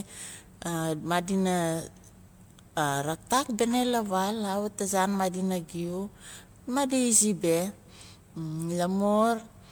madina raktak bene la vaal azzan madina giu madi izi beh lamur